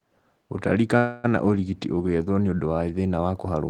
Ũtari kana ũrigiti ũgĩethwo nĩũndũ wa thĩna wa kũharwo